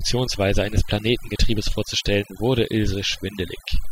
Funktionsweise eines Planetengetriebes vorzustellen, wurde Ilse schwindelig.